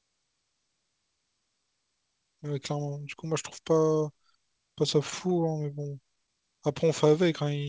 ouais, clairement. Du coup, moi, je trouve pas, pas ça fou, hein, mais bon. Après, on fait avec. hein.